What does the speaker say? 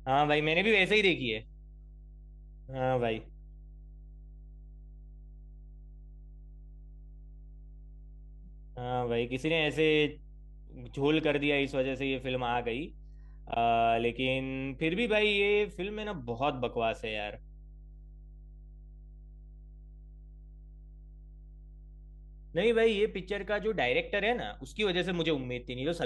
हाँ भाई मैंने भी वैसे ही देखी है हाँ भाई हाँ भाई किसी ने ऐसे झोल कर दिया इस वजह से ये फिल्म आ गई आ, लेकिन फिर भी भाई ये फिल्म है ना बहुत बकवास है यार नहीं भाई ये पिक्चर का जो डायरेक्टर है ना उसकी वजह से मुझे उम्मीद थी नहीं तो